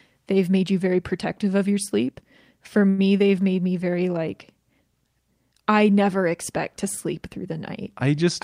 they've made you very protective of your sleep. For me, they've made me very like I never expect to sleep through the night. I just